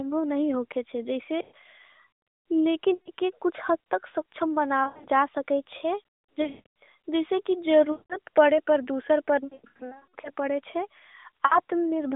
संभव नहीं होगे। जैसे लेकिन एक कुछ हद तक सक्षम बनावल जा सके। जैसे जैसे कि जरूरत पड़े पर दूसर पर निर्भर ना होगे। पड़े जैसे आत्मनिर्भरता